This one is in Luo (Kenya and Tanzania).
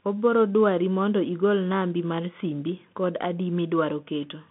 oboro duari mondo igol nambi mar simbi kod adi miduaro keto